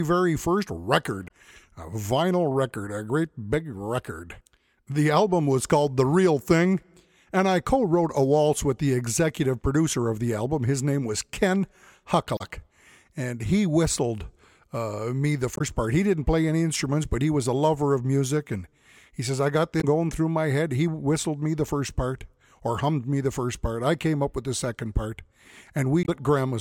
very first record a vinyl record, a great big record. The album was called The Real Thing, and I co wrote a waltz with the executive producer of the album. His name was Ken Huckaluck, and he whistled uh, me the first part. He didn't play any instruments, but he was a lover of music, and he says, I got this going through my head. He whistled me the first part or hummed me the first part. I came up with the second part, and we it Grandma's